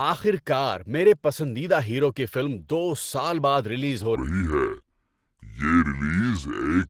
آخر کار میرے پسندیدہ ہیرو کی فلم دو سال بعد ریلیز ہو رہی ہے، یہ ریلیز ایک